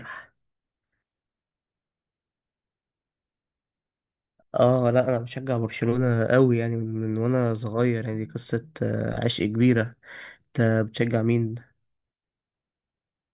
امبارح اه لا انا بشجع برشلونه قوي يعني من من وانا صغير يعني دي قصه آه، عشق كبيره انت بتشجع مين